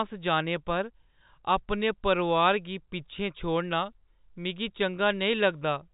जाने पर अपने परोआर गी पिच्छें छोड़ना मिगी चंगा नेईं लगदा।